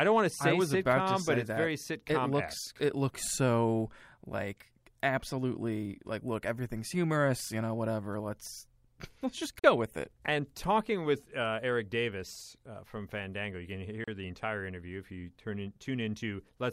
don't want to say was sitcom, to say but it's very sitcom. It looks it looks so like absolutely like look everything's humorous, you know, whatever. Let's let's just go with it. And talking with uh, Eric Davis uh, from Fandango, you can hear the entire interview if you turn in, tune into Let's